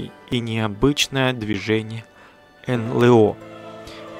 и необычное движение НЛО.